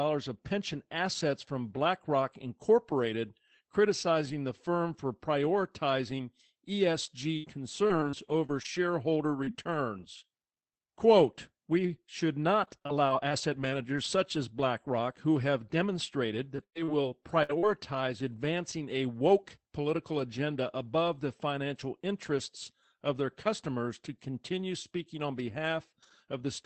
of pension assets from BlackRock Incorporated criticizing the firm for prioritizing ESG concerns over shareholder returns. Quote, we should not allow asset managers such as BlackRock, who have demonstrated that they will prioritize advancing a woke political agenda above the financial interests of their customers, to continue speaking on behalf of the